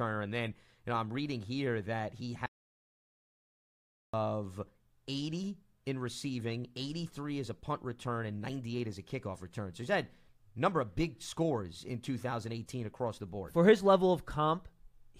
returner. And then, you know, I'm reading here that he had of 80 in receiving, 83 as a punt return, and 98 as a kickoff return. So he's had number of big scores in 2018 across the board. For his level of comp,